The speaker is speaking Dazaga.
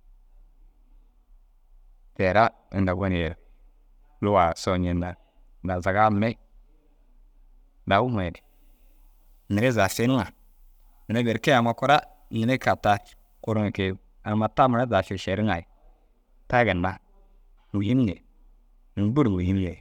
te raa inda gon yer. Lugaa soo ñenaa dazagaa mire dau muweere nire zaga finiŋa nire berke amma kura nire kaa tar kuuruŋo ke- i amma ta mura ši šeriŋaa ye ta ginna muhim ni ini buru muhim ni